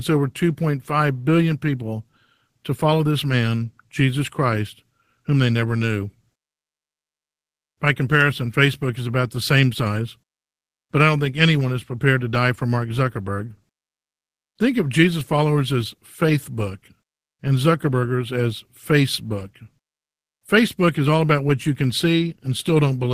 over 2.5 billion people to follow this man, Jesus Christ, whom they never knew. By comparison, Facebook is about the same size, but I don't think anyone is prepared to die for Mark Zuckerberg. Think of Jesus' followers as Faithbook and Zuckerbergers as Facebook. Facebook is all about what you can see and still don't